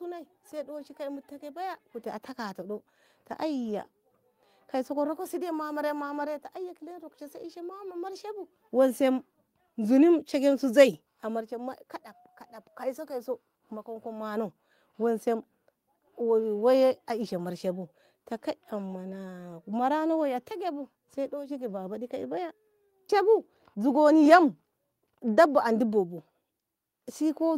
suna sai ɗoshi ke'e mu teke baya kute a taka toh ɗo ta aiya kaiso ko rokkote mamare mamare ta aiya kile in rokshe si a ishe mama marshe bu wonse zuni shekensu zei amarshe kaɗaf kaɗaf kaiso- kaiso mokanko mmano woi woiye a ishe marshe bu ta kai ammana marano woiye a teke sai ɗoshi ki babaɗi baya shahu sheke yam dabba andi bo bu si ko